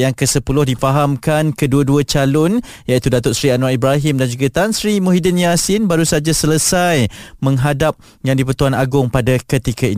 ke-10 difahamkan kedua-dua calon iaitu Datuk Seri Anwar Ibrahim dan juga Tan Sri Muhyiddin Yassin baru saja selesai menghadap Yang di-Pertuan Agong pada ketika ini.